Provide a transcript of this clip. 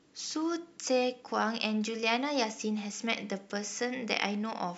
Hsu Tse Kwang and Juliana Yasin has met this person that I know of